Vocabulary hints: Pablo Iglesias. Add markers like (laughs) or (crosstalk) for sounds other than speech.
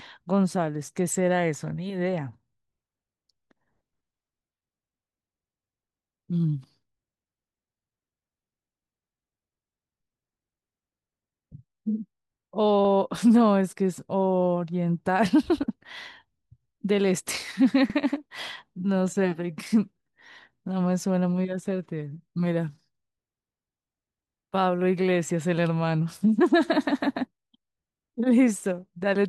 González. ¿Qué será eso? Ni idea. Mm. O, (laughs) no, es que es oriental (laughs) del este. (laughs) No sé, Rick. (laughs) No me suena muy acertado. Mira, Pablo Iglesias, el hermano. (laughs) Listo, dale